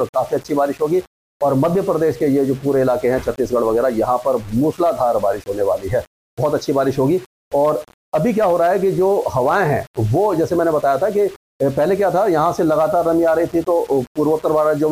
और काफ़ी अच्छी बारिश होगी और मध्य प्रदेश के ये जो पूरे इलाके हैं छत्तीसगढ़ वगैरह यहाँ पर मूसलाधार बारिश होने वाली है बहुत अच्छी बारिश होगी और अभी क्या हो रहा है कि जो हवाएं हैं वो जैसे मैंने बताया था कि पहले क्या था यहाँ से लगातार नमी आ रही थी तो पूर्वोत्तर भारत जो